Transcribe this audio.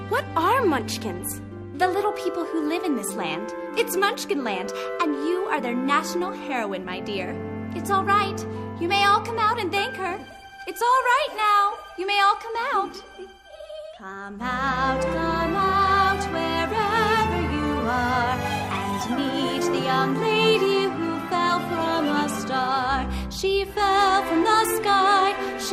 what are munchkins? The little people who live in this land. It's Munchkin Land, and you are their national heroine, my dear. It's all right. You may all come out and thank her. It's all right now. You may all come out. Come out, come out, wherever you are, and meet the young lady who fell from a star. She fell from the